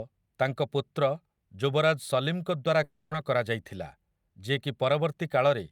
ତାଙ୍କ ପୁତ୍ର, ଯୁବରାଜ ସଲିମ୍‌ଙ୍କ ଦ୍ୱାରା ଗ୍ରହଣ କରାଯାଇଥିଲା, ଯିଏକି ପରବର୍ତ୍ତୀ କାଳରେ